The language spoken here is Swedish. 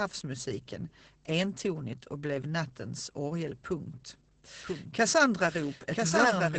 havsmusiken entonigt och blev nattens orgelpunkt. Kassandrarop, ett värn